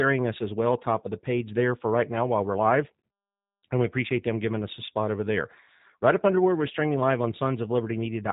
carrying us as well, top of the page there for right now while we're live. And we appreciate them giving us a spot over there. Right up under where we're streaming live on sons of liberty media.com